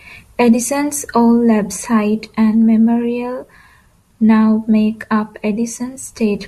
Edison's old lab site and memorial now make up Edison State